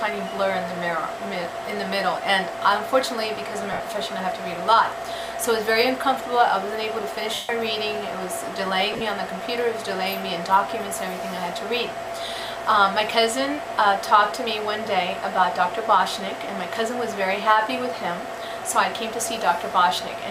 tiny blur in the mirror, in the middle, and unfortunately, because of my profession, I have to read a lot. So it was very uncomfortable. I wasn't able to finish reading. It was delaying me on the computer. It was delaying me in documents and everything I had to read. Um, my cousin uh, talked to me one day about Dr. Boshnick, and my cousin was very happy with him. So I came to see Dr. Boshnick,